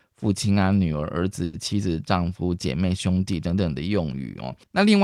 父亲啊，女儿、儿子、妻子、丈夫、姐妹、兄弟等等的用语哦。那另